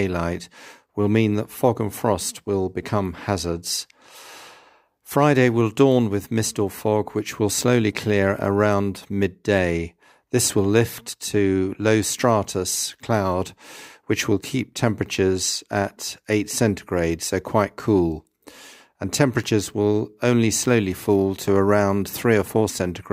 daylight will mean that fog and frost will become hazards. Friday will dawn with mist or fog, which will slowly clear around midday. This will lift to low stratus cloud, which will keep temperatures at 8 centigrade, so quite cool. And temperatures will only slowly fall to around 3 or 4 centigrade